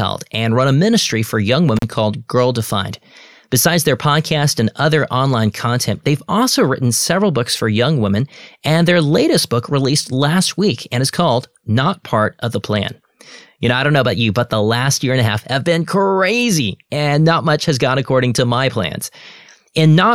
Compelled and run a ministry for young women called Girl Defined. Besides their podcast and other online content, they've also written several books for young women, and their latest book released last week and is called Not Part of the Plan. You know, I don't know about you, but the last year and a half have been crazy, and not much has gone according to my plans. And not